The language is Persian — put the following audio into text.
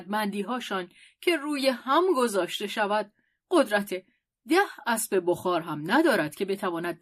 خردمندی هاشان که روی هم گذاشته شود قدرت ده اسب بخار هم ندارد که بتواند